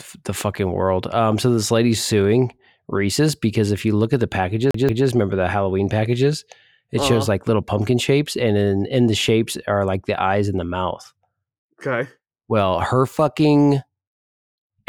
the fucking world. Um, so this lady's suing Reese's because if you look at the packages, remember the Halloween packages, it uh-huh. shows like little pumpkin shapes, and in, in the shapes are like the eyes and the mouth. Okay. Well, her fucking,